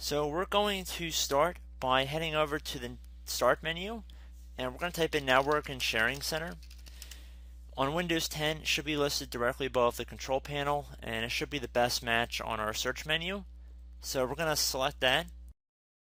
So we're going to start by heading over to the start menu and we're going to type in network and sharing center on Windows 10, it should be listed directly above the control panel and it should be the best match on our search menu. So we're going to select that.